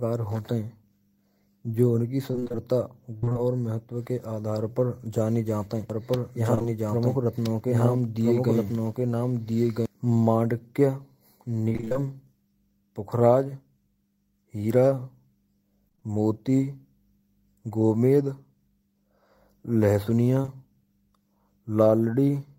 prakaar hote hain jo unakee sundarata bandook aur mahatv ke aadhaar par jaane jahaan par yahaan pramukh ratnon ke naam die gae hay. madakya neelam, pukharaaj, heera, moti, gomed, lehsuniya, laaldi,